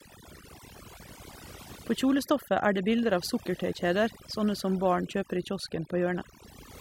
På kjolestoffet er det bilder av sukkertøykjeder, sånne som barn kjøper i kiosken på hjørnet.